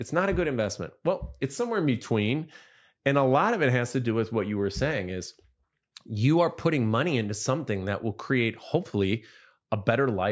It's not a good investment. Well, it's somewhere in between, and a lot of it has to do with what you were saying is you are putting money into something that will create, hopefully, a better